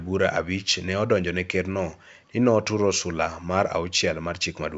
bura abich ne odonjone Kerno ni noturo sula mar auchiel mar Chik